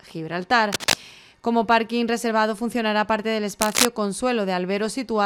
Gibraltar. Como parking reservado funcionará parte del espacio Consuelo de Albero situado